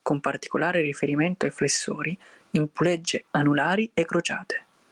con particolare riferimento ai flessori, in pulegge, anulari e crociate.